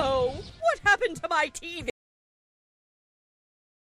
my TV.